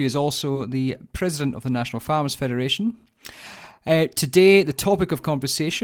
is also the president of the National Farmers Federation. Uh, today, the topic of conversation